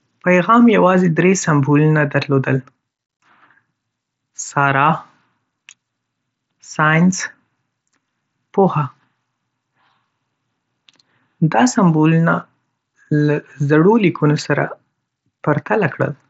پیغام یوازې درې سمبولونه درلودل. سارا، ساینس، ‌پوهه، دا سمبولونه له زړو لیکونو سره پرتله کړل.